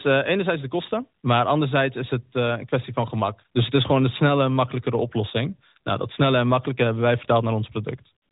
eh, enerzijds de kosten, maar anderzijds is het eh, een kwestie van gemak. Dus het is gewoon de snelle en makkelijkere oplossing. Nou, dat snelle en makkelijke hebben wij vertaald naar ons product.